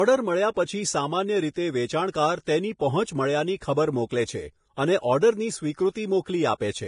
Order મળ્યા પછી સામાન્ય રીતે વેચાણકાર તેની પહોંચ મળ્યાની ખબર મોકલે છે અને ઓર્ડરની સ્વીકૃતિ મોકલી આપે છે.